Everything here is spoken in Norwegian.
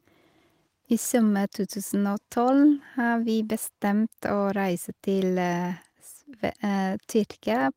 I sommer to tusen og tolv har vi bestemt å reise til sve Tyrkia